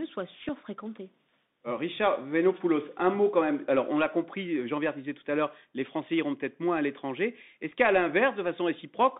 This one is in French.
soient surfréquentés. Euh, Richard Venopoulos, un mot quand même. Alors, on l'a compris, Jean-Vierre disait tout à l'heure, les Français iront peut-être moins à l'étranger. Est-ce qu'à l'inverse, de façon réciproque,